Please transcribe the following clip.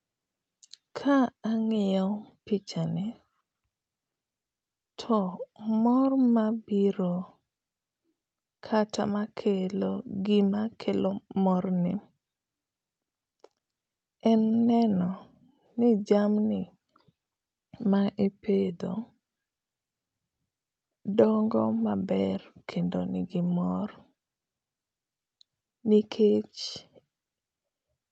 Ka angíyo pichani to mor mabiro, kata makelo, gima kelo morni en neno ni jamni ma ipidho, dongo maber kendo nigi mor. Nikech